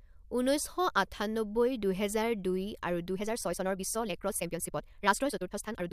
ঊনৈছ শ আঠান্নব্বৈ, দুহেজাৰ দুই আৰু দুহেজাৰ ছয় চনৰ বিশ্ব লেক্ৰছ চেম্পিয়নশ্বিপত ৰাষ্ট্ৰই চতুৰ্থ স্থান আৰু